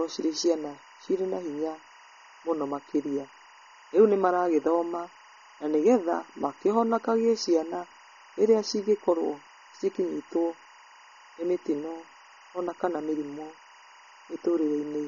cirĩ ciana, cirĩ na hinya mũno makĩria. Riu nĩ maragĩthoma na nĩgetha na nĩgetha makĩhonokagie ciana rĩrĩa cingĩkorwo cikĩnyitwo nĩ mĩtino kana mĩrimũ mĩtũrĩreinĩ